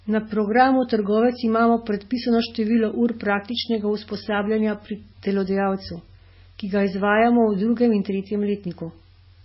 Na programu Trgovec imamo predpisano število ur praktičnega usposabljanja pri delodajalcu, ki ga izvajamo v drugem in tretjem letniku.